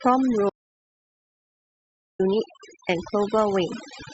Prome Road Unit and Clover Way